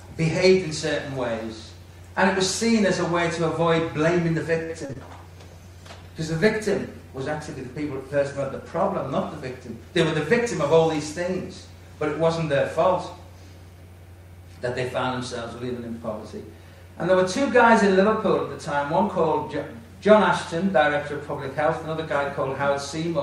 behaved in certain ways. And it was seen as a way to avoid blaming the victim. Because the victim was actually the people, the person who had the problem, not the victim. They were the victim of all these things, but it wasn't their fault that they found themselves living in poverty. And there were two guys in Liverpool at the time, one called John Ashton, Director of Public Health, another guy called Howard Seymour,